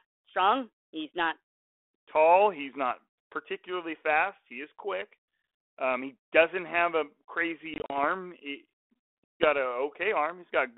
strong. He's not tall. He's not particularly fast. He is quick. Um, he doesn't have a crazy arm. He, got a okay arm. He's got a